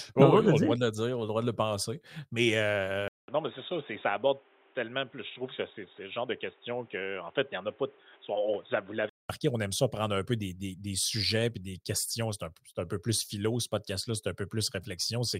Ils ont le, oh droit, de le dire, on a le droit de le penser. Mais euh, non, mais c'est ça, ça aborde tellement plus. Je trouve que c'est ce genre de questions que, en fait, il n'y en a pas. vous l'avez remarqué, on aime ça prendre un peu des, sujets puis des questions. C'est un, peu plus philo, ce podcast-là, c'est un peu plus réflexion. C'est